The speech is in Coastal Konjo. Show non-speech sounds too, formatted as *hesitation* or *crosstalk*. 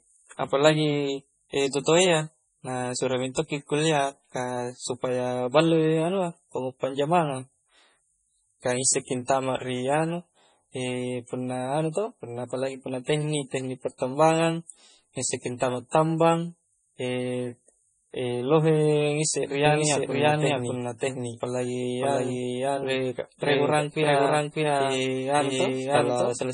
apalagi tu toayya, nasuru mintodokki kulia, ka supaya ballo i panguppang jamanga, ka ngissekki antama ri anu *hesitation* punna anu toh punna apalagi punna teknik teknik pertambangan, ngisekki tamak tambang, *hesitation* lohe ngisse ri anu iya punna teknik, apalagi anu riek-riek urangku iya anu toh tala